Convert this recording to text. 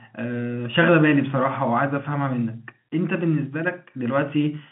آه شاغلة بالي بصراحة وعايز افهمها منك انت بالنسبة لك دلوقتي